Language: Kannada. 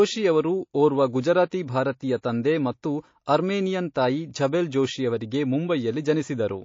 ಜೋಶಿಯವರು ಓರ್ವ ಗುಜರಾತಿ ಭಾರತೀಯ ತಂದೆ ಮತ್ತು ಅರ್ಮೇನಿಯನ್ ತಾಯಿ ಝಬೆಲ್ ಜೋಶಿಯವರಿಗೆ ಮುಂಬೈಯಲ್ಲಿ ಜನಿಸಿದರು.